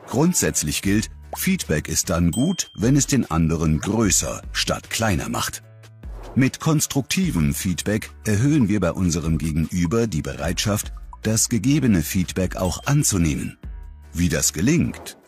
Grundsätzlich gilt, Feedback ist dann gut, wenn es den anderen größer statt kleiner macht. Mit konstruktivem Feedback erhöhen wir bei unserem Gegenüber die Bereitschaft, das gegebene Feedback auch anzunehmen. Wie das gelingt,